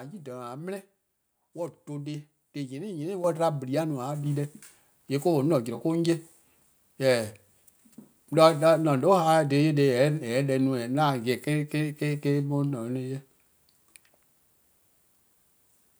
dele', :a ne nyor+-klaba-: :a dele'. An dhen deh+, deh+ 'nyne 'nyne, an 'dba :blii-a' :a di deh. :yee' or-a'a: no 'an zorn 'on 'ye. Jorwor: 'on se idea 'ye, deh :yeh 'da eh :korn 'di 'on :ne 'o 'on se-eh 'ye.